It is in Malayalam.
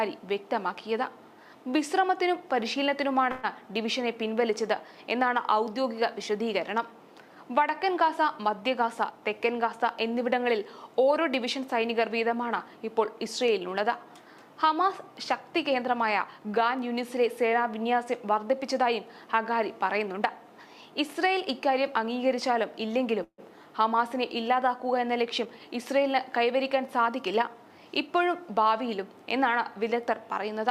വ്യക്തമാക്കിയത് വിശ്രമത്തിനും പരിശീലനത്തിനുമാണ് ഡിവിഷനെ പിൻവലിച്ചത് എന്നാണ് ഔദ്യോഗിക വിശദീകരണം വടക്കൻ ഗാസ മധ്യ ഗാസ തെക്കൻ ഗാസ എന്നിവിടങ്ങളിൽ ഓരോ ഡിവിഷൻ സൈനികർ വീതമാണ് ഇപ്പോൾ ഇസ്രയേലിനുള്ളത് ഹമാസ് ശക്തി കേന്ദ്രമായ ഗാൻ യൂണിസിലെ സേനാ വിന്യാസം വർദ്ധിപ്പിച്ചതായും ഹഗാരി പറയുന്നുണ്ട് ഇസ്രയേൽ ഇക്കാര്യം അംഗീകരിച്ചാലും ഇല്ലെങ്കിലും ഹമാസിനെ ഇല്ലാതാക്കുക എന്ന ലക്ഷ്യം ഇസ്രയേലിന് കൈവരിക്കാൻ സാധിക്കില്ല ഇപ്പോഴും ഭാവിയിലും എന്നാണ് വിദഗ്ധർ